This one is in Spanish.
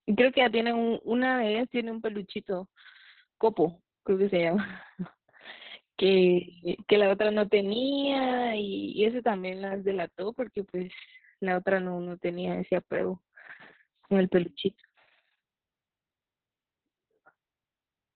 Y Creo que ya tienen un- una de ellas tiene un peluchito, Copo, creo que se llama. que, que la otra no tenía y, y eso también las delató porque pues la otra no, no tenía ese apego con el peluchito.